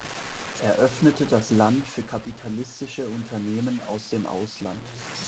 Er öffnete das Land für kapitalistische Unternehmen aus dem Ausland.